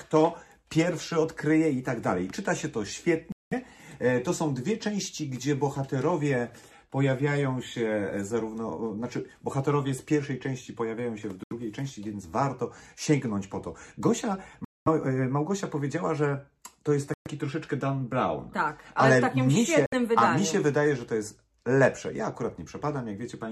kto pierwszy odkryje i tak dalej. Czyta się to świetnie. E, to są dwie części, gdzie bohaterowie Pojawiają się e, zarówno, znaczy bohaterowie z pierwszej części pojawiają się w drugiej części, więc warto sięgnąć po to. Gosia, e, Małgosia powiedziała, że to jest taki troszeczkę Dan Brown. Tak, ale, ale w takim się, świetnym wydaniu. A mi się wydaje, że to jest lepsze. Ja akurat nie przepadam, jak wiecie